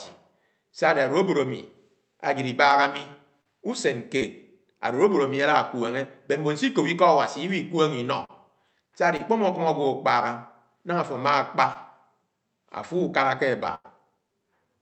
sa-ádé alolobod ami ajid ibáhà mi úsén kéed alólóbód ami álá kweñge mbon si ikóp ikọ Awasi iwihe ikwénge inọ, sa-ade ikpọmọ ákòm agwo akpáhá, nañga afo ámá ikpá afo úkáláké aba